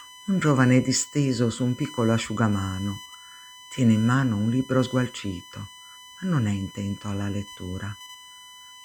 un giovane è disteso su un piccolo asciugamano. Tiene in mano un libro sgualcito, ma non è intento alla lettura.